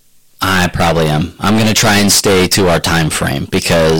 I probably am. I'm gonna try and stay to our time frame because